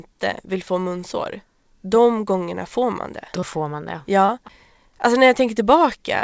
inte vill få munsår de gångerna får man det. Då får man det. Ja. Alltså när jag tänker tillbaka,